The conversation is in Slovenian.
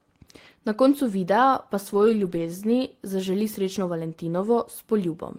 Na koncu videa pa svoji ljubezni zaželi srečno valentinovo s poljubom.